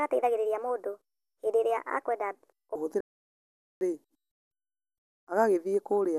gateithagĩrĩria mũndũ hĩndĩ ĩrĩa akwenda kũhũthĩra rĩ, agagĩthiĩ kũrĩa